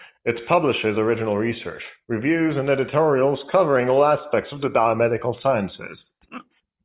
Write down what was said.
It publishes original research, reviews, and editorials covering all aspects of the biomedical sciences.